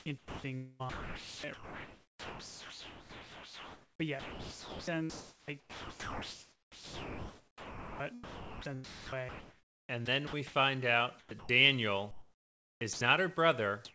interesting line to say right right as this whole sequence kind of jumps off. But yeah, he he sends Eyk to the forest to do I don't know what, but at least sends him away. And then we find out that Daniel is not her brother.